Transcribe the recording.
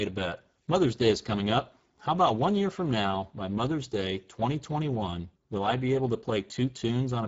a bet. Mother's Day is coming up. How about one year from now, by Mother's Day 2021, will I be able to play two tunes on a